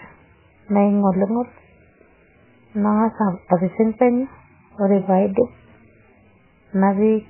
carrot naingolingol, nangas apising' penyo. ore pee aidip napik